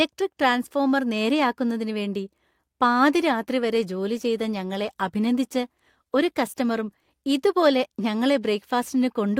electric transformer നേരെയാക്കുന്നതിനു വേണ്ടി പാതിരാത്രി വരെ ജോലി ചെയ്ത ഞങ്ങളെ അഭിനന്ദിച്ച് ഒരു കസ്റ്റമറും ഇതുപോലെ ഞങ്ങളെ ബ്രേക്ക് ഫാസ്റ്റിന്